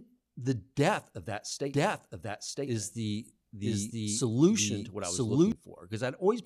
the death of that statement is the the solution to what I was looking for because I'd always